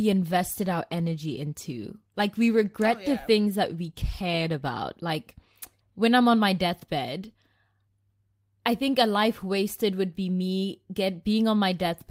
invested our energy into. Like we regret oh, yeah. the things that we cared about. Like when I'm on my deathbed, I think a life wasted would be me get being on my deathbed